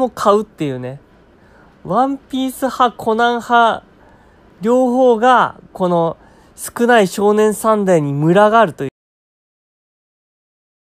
も買うっていうね。ワンピース派、コナン派、両方が、この少ない少年サンデーに群がると